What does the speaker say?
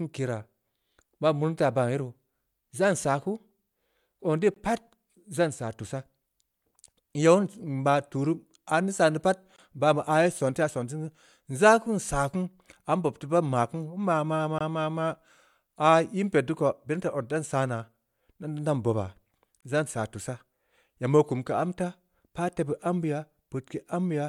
keun keraa, ma ko meu teun baan ye roo, zaa nsaa kuu, zong de pat, nzaa nsaa tussah, nyawin nbaa tuu rii nma tuu ruu, aah nteu san deu pat, baa be aah ye sonya, aah sonsen geu, nzaa ku nsaa kuu, aah nbob deu pat nmaa kuu, nma-nma –nma ma-ma-ma! Aah ii nped deu ko, bid nda od dan saa naa, ndan-ndan bobaa, nzaa nsaa tussaa, nyam oo kum keu am taa, npa tebeu ambeya, peudke ambeya,